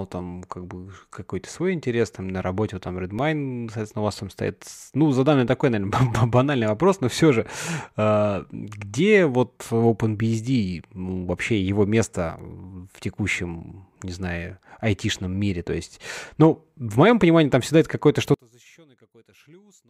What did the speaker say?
там как бы какой-то свой интерес там на работе, там Redmine, соответственно, у вас там стоит, ну задам я такой, наверное, банальный вопрос, но все же, э, где вот OpenBSD ну, вообще его место в текущем не знаю, айтишном мире. То есть, ну, в моем понимании, там всегда это какой-то что-то защищенный какой-то шлюз, но,